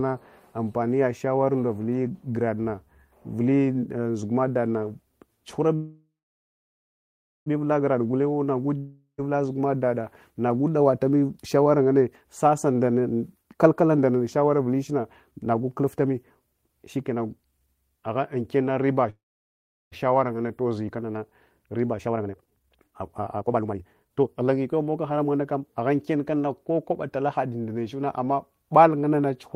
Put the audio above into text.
vullil yurudna vih zugmadadas. Tsuhur afi uvula guwadiya nganidawo nagu duvula zuguma dada nagu dawabam shawara nganne sase kalkala nɗa vliliche na nagu kulluftami shikena aha mkenuna neche tozi riba shawara nganne, riba shawara nɗa une kwaba hanaɗiya guwoyikehto book haram hank am aha’inkenuna kukwabe tala hiyi nɗechuwuna amma nganna kullum